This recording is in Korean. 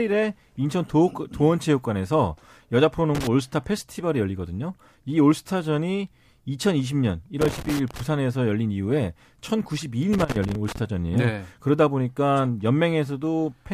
8일에 인천 도, 도원체육관에서 여자 프로농구 올스타 페스티벌이 열리거든요. 이 올스타전이 2020년 1월 12일 부산에서 열린 이후에 1092일 만에 열린 올스타전이에요. 네. 그러다 보니까 연맹에서도